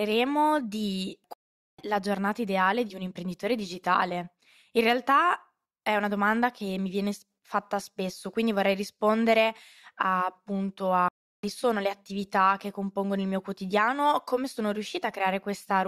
parleremo di qual la giornata ideale di un imprenditore digitale. In realtà è una domanda che mi viene fatta spesso, quindi vorrei rispondere a, appunto a sono le attività che compongono il mio quotidiano, come sono riuscita a creare questa